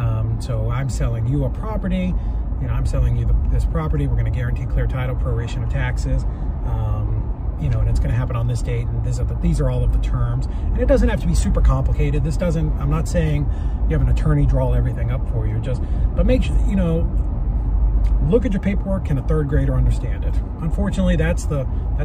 Um, so I'm selling you a property you know, I'm selling you the, this property. We're going to guarantee clear title, proration of taxes. Um, you know, and it's going to happen on this date, and these are, the, these are all of the terms. And it doesn't have to be super complicated. This doesn't. I'm not saying you have an attorney draw everything up for you. Just, but make sure you know, look at your paperwork. Can a third grader understand it? Unfortunately, that's the